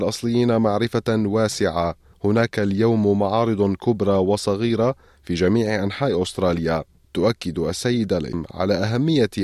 الأصليين معرفة واسعة هناك اليوم معارض كبرى وصغيرة في جميع أنحاء أستراليا تؤكد السيدة ليثم على أهمية